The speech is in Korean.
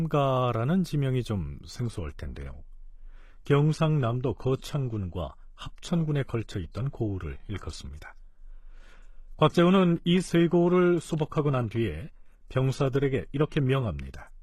삼가라는 지명이 좀 생소할 텐데요. 경상남도 거창군과 합천군에 걸쳐 있던 고을을 일컫습니다. 곽재훈는이 세 고을을 수복하고 난 뒤에 병사들에게 이렇게 명합니다.